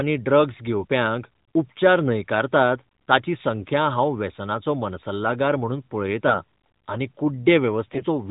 आनी ड्रग्स घेवप्यांक उपचार न्हयकारतात ताची संख्या हांव वेसनाचो मनसल्लागार म्हणून पळयतां आनी कुड्डे वेवस्थेचो